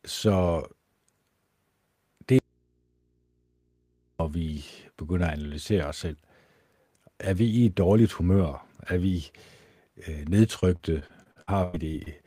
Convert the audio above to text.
Så det når vi begynder at analysere os selv. Er vi i et dårligt humør? Er vi øh, nedtrykte? Har vi det